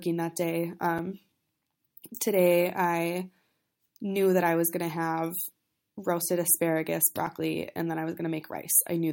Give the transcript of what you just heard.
cooking that day. Um, today I knew that I was going to have roasted asparagus, broccoli, and then I was going to make rice. I knew